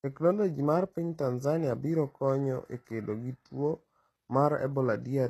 Teknoloji mar piny Tanzania biro konyo e kedo gi tuo mar Ebola DRC